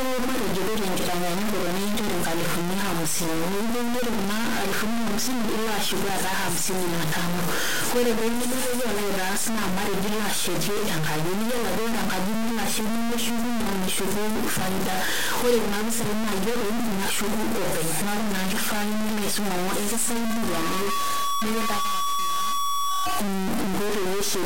naaji naa ore tenkitanyaanyuko nikinchori nkalifuni hamsini ore Kuna alifuni hamsini nilo ashuku etaa hamsini na tano ,ore entoki nilo yie alo aitaas naa matejo ilo ashetia enkaji naa yiolo ajo ore enkaji nilo ashet naa meshuku faida. ore kuna pisai naa yie openy olo ashuku openy. neeku keifaa ake nilo aisum amu ekisaidia nikintapaash naa nkoitoi